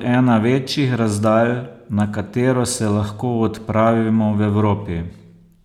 ena večjih razdalj, na katero se lahko odpravimo v Evropi.